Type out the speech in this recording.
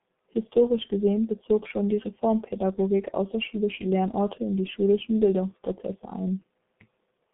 Historisch gesehen bezog schon die Reformpädagogik außerschulische Lernorte in die schulischen Bildungsprozesse ein.